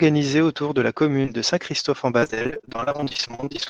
organisé autour de la commune de Saint-Christophe-en-Bazelle, dans l'arrondissement d'Issoudun.